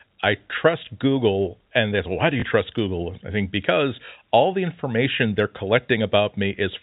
I trust Google. And they say, well, why do you trust Google? I think because all the information they're collecting about me is